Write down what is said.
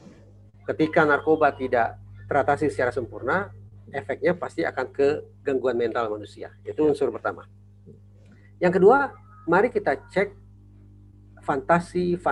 Ketika narkoba tidak teratasi secara sempurna, efeknya pasti akan ke gangguan mental manusia. Itu ya. unsur pertama. Hmm. Yang kedua, mari kita cek fantasi-fantasi